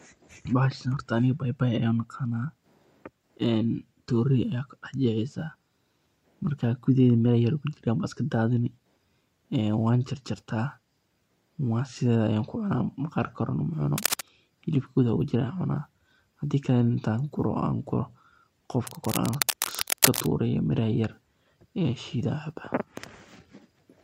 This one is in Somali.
Bahashan horta aniga baybay ayan uaqana torey ayad kudhex jexeysa marka gudeheda miro yar kujiran aya iskadadini een wan jarjarta sideda ayan kucuna maqarka korena macuno hilibka gudaha ogujira ayan cuna hadi kale nah intan guro oo an guro oo qubka kore katuro iyo miraha yaryar ayan shidha.